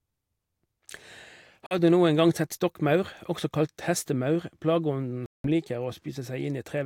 du noen gang sett stokkmaur, også kalt hestemaur, plageånden liker å spise seg inn i